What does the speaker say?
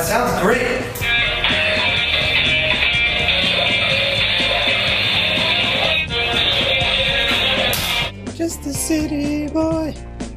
sounds great. Just a city boy.